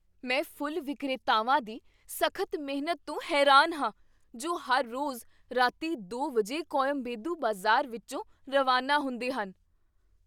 ਮੈਂ ਫੁੱਲ ਵਿਕਰੇਤਾਵਾਂ ਦੀ ਸਖ਼ਤ ਮਿਹਨਤ ਤੋਂ ਹੈਰਾਨ ਹਾਂ ਜੋ ਹਰ ਰੋਜ਼ ਰਾਤੀਂ ਦੋ ਵਜੇ ਕੋਯਮਬੇਦੂ ਬਾਜ਼ਾਰ ਵਿੱਚੋਂ ਰਵਾਨਾ ਹੁੰਦੇ ਹਨ